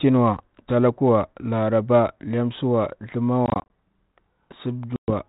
Litiniwa, talakiwa, laraba, lamsuwa thɗumawa, subduwa,